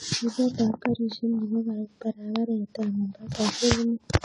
Chilet ap karishek nepo paraparet ap mombasa ko unee